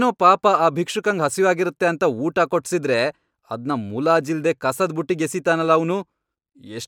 ಪಾಪ ಆ ಭಿಕ್ಷುಕಂಗ್ ಹಸ್ವಾಗಿರತ್ತೆ ಅಂತ ಊಟ ಕೊಡ್ಸಿದ್ರೆ ಅದ್ನ ಮುಲಾಜಿಲ್ದೇ ಕಸದ್ ಬುಟ್ಟಿಗ್ ಎಸಿತಾನಲ ಅವ್ನು,